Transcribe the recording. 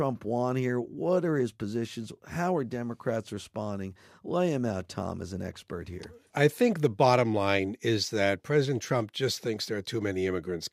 Trump want here? What are his positions? How are Democrats responding? Lay him out, Tom, as an expert here. I think the bottom line is that President Trump just thinks there are too many immigrants